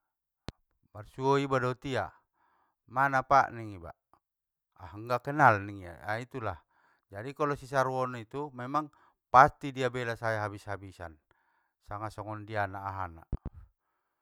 marsuo iba dot i, mana pak ning iba, ah ngga kenal ning ia, ah itulah, jadi kalo si sarwono itu memang pasti dia bela saya habis habisan sanga songondiana ahana.